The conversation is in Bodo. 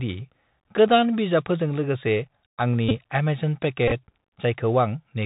दि गोदान बिजाबफोरजों लोगोसे आंनि एमेजन पेकेट, जायखौ आं